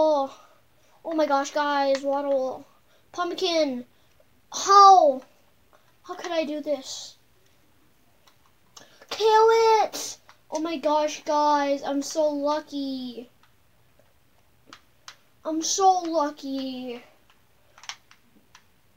Oh my gosh, guys, Waddle. Pumpkin. How? How could I do this? Kill it! Oh my gosh, guys, I'm so lucky. I'm so lucky.